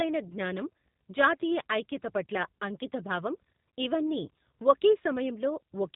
జ్ఞానం, జాతీయ ఐక్యత పట్ల అంకితభావం ఇవన్నీ ఒకే సమయంలో ఒకే